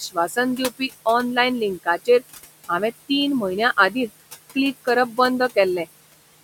आश्वासन दिवपी ऑनलायन लिंकांचेर हांवें तीन म्हयन्यां आदींच क्लिक करप बंद केल्लें